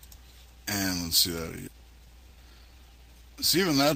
And let's see that again. See, even that's